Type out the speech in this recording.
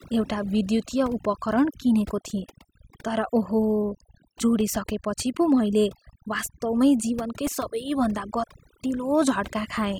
एउटा विद्युतीय उपकरण किनेको थिएँ तर ओहो, जोडिसकेपछि पो मैले वास्तवमै जीवनकै सबैभन्दा गतिलो झट्का खाएँ।